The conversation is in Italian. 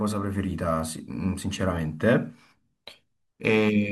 cosa preferita, si- mm, sinceramente, E-